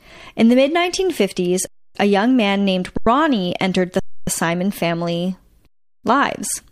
In the mid 1950s, a young man named Ronnie entered the Simon family lives.